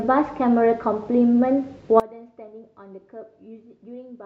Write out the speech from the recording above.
bus camera complement wardens standing on the kerb during